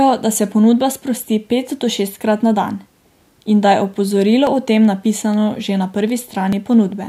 da se ponudba sprosti pet do šestkrat na dan in da je opozorilo o tem napisano že na prvi strani ponudbe.